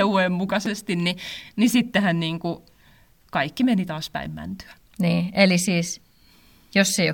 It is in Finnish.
mukaisesti, niin, niin sittenhän niin kuin kaikki meni taas päin mäntyä. Niin, eli siis jos se ei